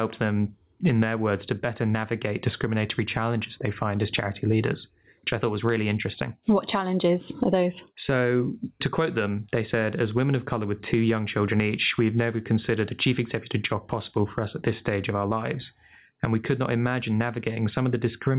helped them, in their words, to better navigate discriminatory challenges they find as charity leaders which I thought was really interesting. What challenges are those? So, to quote them, they said, As women of colour with two young children each, we've never considered a chief executive job possible for us at this stage of our lives, and we could not imagine navigating some of the discriminatory